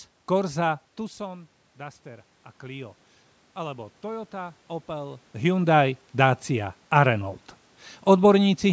Corza, Tucson, Duster a Clio. Alebo Toyota, Opel, Hyundai, Dacia a Renault. Odborníci